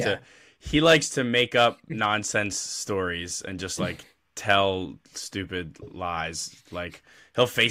yeah. to he likes to make up nonsense stories and just like tell stupid lies. Like he'll